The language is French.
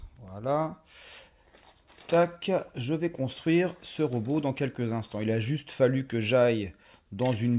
voilà. Tac, je vais construire ce robot dans quelques instants. Il a juste fallu que j'aille dans une